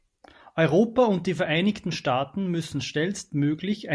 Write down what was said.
Europa und die Vereinigten Staaten müssen schnellstmöglich ein